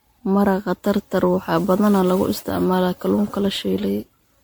Maraqa Tartar waxaa badanaa lagu isticmaalaa kalluunka la shiilay.